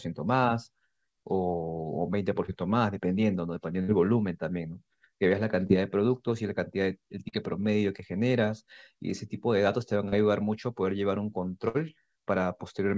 más o un 20% más, dependiendo, ¿no? Dependiendo del volumen también, ¿no? Que veas la cantidad de productos y la cantidad de, el ticket promedio que generas y ese tipo de datos te van a ayudar mucho a poder llevar un control para posteriormente